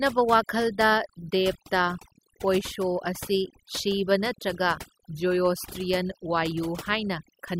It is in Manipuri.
ꯋꯥꯈꯜꯗ ꯗꯦꯕꯇ ꯑꯣꯏꯁꯣ ꯑꯁꯤ ꯁꯤꯚ ꯅꯠꯇ꯭ꯔꯒ ꯖꯣꯔꯣꯁꯇ꯭ꯔꯤꯌꯟ ꯋꯥꯌꯨ ꯍꯥꯏꯅ